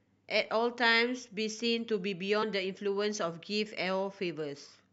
at all times be seen to be beyond the influence of gifts or favours